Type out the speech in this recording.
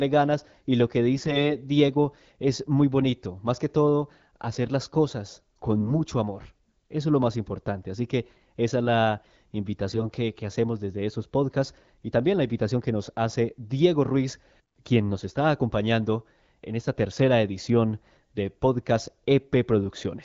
ganas y lo que dice Diego es muy bonito. Más que todo, hacer las cosas con mucho amor. Eso es lo más importante. Así que esa es la invitación que, hacemos desde esos podcasts y también la invitación que nos hace Diego Ruiz, quien nos está acompañando en esta tercera edición de Podcast EP Producciones.